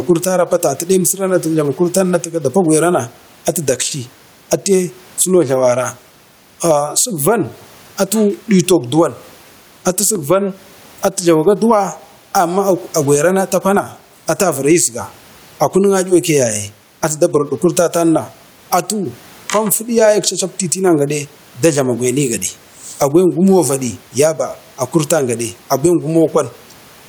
kurtana a pata ŋen imsira atu jlamaga kurtan na dapu gwara na daktle ataye cino jlavara, sikvan atu ditok duwom atu sikvan atu jlawaga duwa amma agwera na tapana ata vire isga akunin aiyuake yaye atu da bardi kurtatan akcha chaptu a tinan gaɗe na dajlmau agwen igaɗe, gwen gumo ⱱada yaba a kurtan gaɗe, agwen gumo kwan,